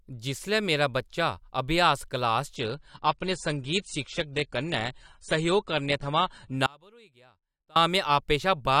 जिसलै मेरा बच्चा अभ्यास क्लासा च अपने संगीत शिक्षक दे कन्नै सैह्‌योग करने थमां तां में आपे शा